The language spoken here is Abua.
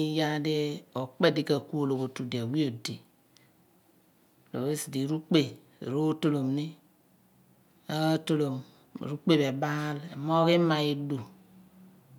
year d okpe de ka ku otu rotomni. Mooh roboraani sigba gba rotolomni,